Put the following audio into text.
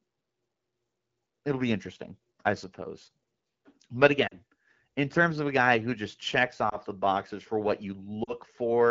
it'll be interesting, I suppose. But again, in terms of a guy who just checks off the boxes for what you look for